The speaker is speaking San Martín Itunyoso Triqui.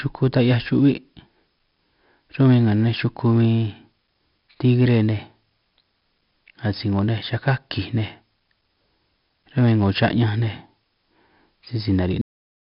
chuku tan 'hiaj chu'bi' run' bin nej chuku huin tigre nej asi 'ngo nej chaká kij nej run' huin 'ngo cha'ñanj nej sisi nari'